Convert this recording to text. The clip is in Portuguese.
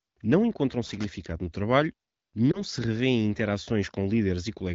não encontram significado no trabalho, não se revêem em interações com líderes e colegas